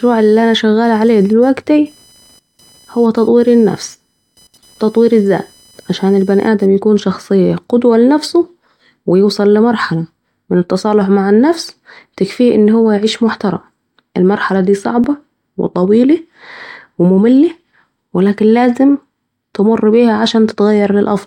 المشروع الي أعمل عليه حالياً هو تطوير النفس تطوير الذات علشان البني آدم يكون قدوة لنفسه و يوصل مرحله من التصالح مع النفس ويوصل لمرحله من التصالح مع النفس تكفيه أن هو يعيش محترم، المرحلة دي صعبة و طويلة ممله ولكن لازم تمر بيها علشان تتغير للأفضل